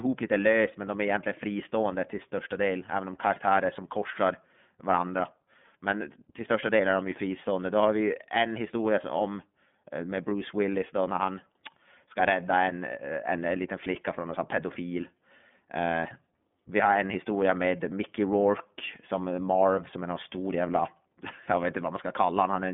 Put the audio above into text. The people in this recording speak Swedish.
ihop lite löst men de är egentligen fristående till största del, även om karaktärer som korsar varandra. Men till största del är de ju fristående. Då har vi ju en historia om eh, med Bruce Willis då när han ska rädda en, eh, en, liten flicka från en sån pedofil. Eh, vi har en historia med Mickey Rourke som Marv som är någon stor jävla, jag vet inte vad man ska kalla honom, han är